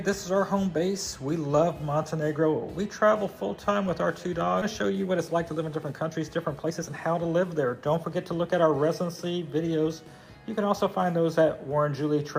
this is our home base. We love Montenegro. We travel full time with our two dogs, to show you what it's like to live in different countries, different places, and how to live there. Don't forget to look at our residency videos. You can also find those at